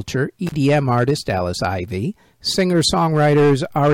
Culture, EDM artist Alice Ivy, singer songwriters Ariana